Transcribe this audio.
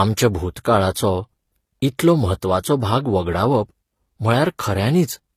आमच्या भुतकाळाचो इतलो म्हत्वाचो भाग वगडावप म्हळ्यार खऱ्यांनीच